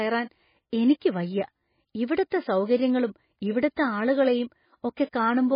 കയറാൻ എനിക്ക് വയ്യാ. ഇവിടത്തെ സൗകര്യങ്ങളും ഇവിടുത്തെ ആളുകളെയും ഒക്കെ കാണുമ്പോ